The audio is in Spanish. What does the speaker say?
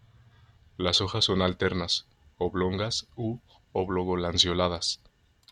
Las hojas son alternas, oblongas u oblogo-lanceoladas.